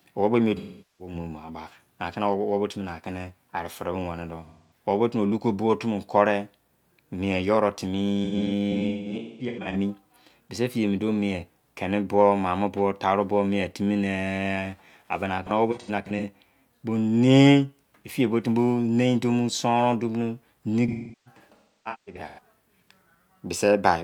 muu bo, a ba kini owu bo o timi akini ari firi. Bo weni do, owoubo timi oloko-buo otu kore. Mien yorei timni, efiye ama emi. Bisi efiye be duo mien. Kieni buo. Maamo buo. Taaro buo mien timi ne, a bani akin o wou bo timi bo nein, efiye bo timi bo sonron duo mu nigina la de bia, bisi bai